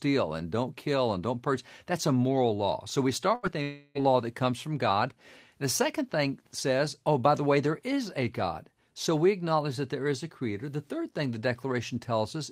steal and don't kill and don't purge. That's a moral law. So we start with a law that comes from God. The second thing says, oh, by the way, there is a God. So we acknowledge that there is a creator. The third thing the Declaration tells us